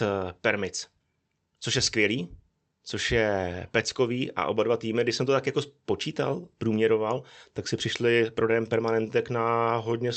eh, permic, což je skvělý, což je peckový a oba dva týmy, když jsem to tak jako spočítal, průměroval, tak si přišli prodejem permanentek na hodně